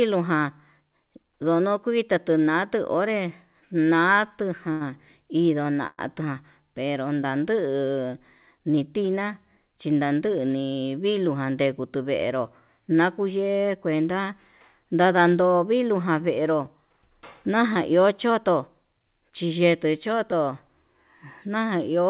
viluu ján, ndonokui tutenatuu onré natujan indonata pero nganduu ni'í tiná chinanduni viluu jan ndikituvenró nakuyee kuenta, ndadando viluu ján venró naja iho choto xhiyete choto naja iho